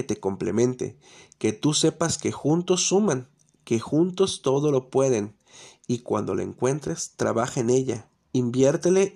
te complemente, que tú sepas que juntos suman, que juntos todo lo pueden. Y cuando la encuentres, trabaja en ella, inviértele